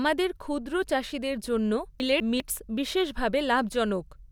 আমাদের ক্ষুদ্র চাষিদের জন্য মিলেটস বিশেষভাবে লাভজনক।